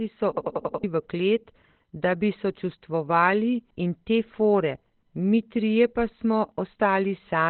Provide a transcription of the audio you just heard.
so v klet, da bi sočustvovali in te fore, mi trije pa smo ostali sami